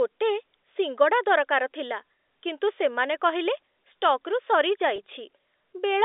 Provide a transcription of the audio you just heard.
ଗୋଟେ ସିଙ୍ଗଡ଼ା ଦରକାର ଥିଲା କିନ୍ତୁ ସେମାନେ କହିଲେ ଷ୍ଟକ୍‌ରୁ ସରିଯାଇଛି, ବେଳା